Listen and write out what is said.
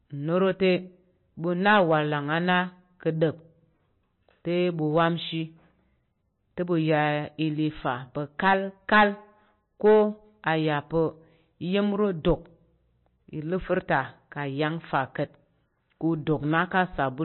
uro te ɓu na awalang á na ka̱ dəp te ɓu mwanshi te ɓu ya ga ita pa̱ kalkal ko a ya pa̱ iya̱m ro adak iləfər ta ka̱ yang fa ka̱t ko dok na ka sabolu